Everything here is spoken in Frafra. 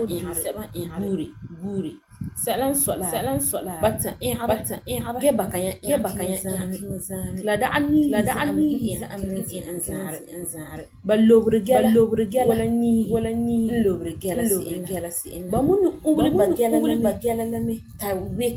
bee dunseba n ɛgere buuri buuri sɛla n sɔi la ba ta ɛgera gee ba kan nyaŋɛ ɛkɛ kiŋɛ zaa mɛ. Ti la dagena niihi za'a n ɛgeri kina zi'an n zaa. Ba luberi gɛla wuu niihi n luberi gɛla se'em la. Ba mi ni ubele ba gɛla mɛ